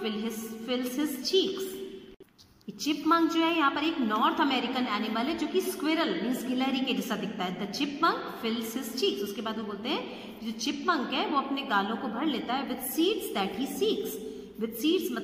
fill his fills his cheeks chipmunk जो है यहाँ पर एक नॉर्थ अमेरिकन एनिमल है जो कि स्क्विरल मीन गिलहरी के जैसा दिखता है the chipmunk fills his cheeks उसके बाद वो बोलते हैं जो चिपमंक है वो अपने गालों को भर लेता है with seeds that he seeks with seeds